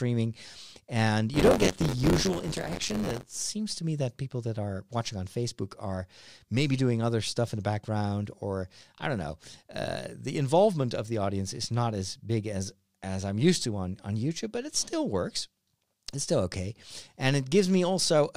streaming, and you don't get the usual interaction. It seems to me that people that are watching on Facebook are maybe doing other stuff in the background, or I don't know. Uh, the involvement of the audience is not as big as as I'm used to on on YouTube, but it still works it's still okay. And it gives me also